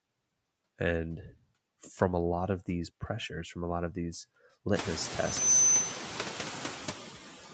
and from a lot of these pressures from a lot of these litmus tests